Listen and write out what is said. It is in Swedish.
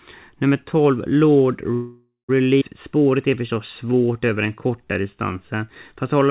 Nummer 12, Lord Relief. Spåret är förstås svårt över den korta distansen. Fast håller